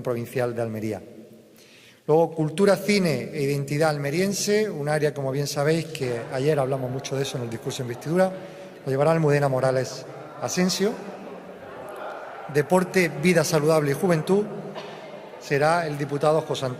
Provincial de Almería. Luego, cultura, cine e identidad almeriense, un área, como bien sabéis, que ayer hablamos mucho de eso en el discurso de investidura, lo llevará Almudena Morales Asensio, Deporte, Vida Saludable y Juventud será el diputado José